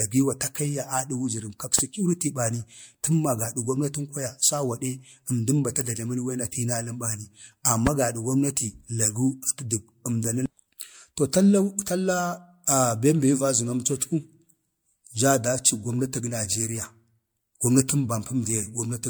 lagiwa takaiyya adə wujərək səkiuriti bani təmma gadag gomnatəm kwaya sau gadə əmdən bata da jləmə əlwen a tinaləm bani, amma gada gomnati lagu atə dək əmdanən, to talla bem be yu va zənomcotku ja dakcən gomnatəg nijeriya, gomnatən bam pəm diye, gomnatəg